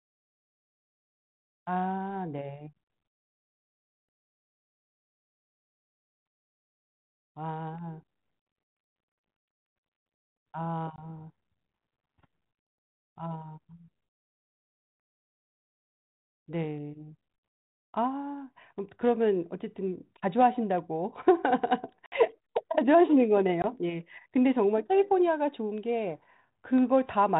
아, 네. 아, 아. 아, 네. 아, 그 그러면 어쨌든 다 좋아하신다고 다 좋아하시는 거네요. 예. 근데 정말 캘리포니아가 좋은 게 그걸 다